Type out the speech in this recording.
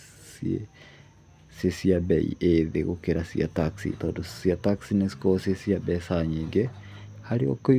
ciĩ cia bei ĩ thĩ gũkĩra cia taxi tondũ cia taxi nĩcikoragwo ciĩ cia mbeca nyingĩ harĩa ũkũigũa